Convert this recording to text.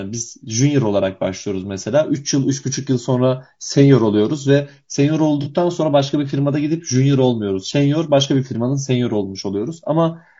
Yani biz junior olarak başlıyoruz mesela. üç yıl, üç buçuk yıl sonra senior oluyoruz ve senior olduktan sonra başka bir firmada gidip junior olmuyoruz. Senior başka bir firmanın senior olmuş oluyoruz. Ama